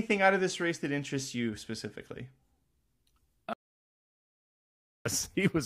out of this race that interests you specifically? does. He was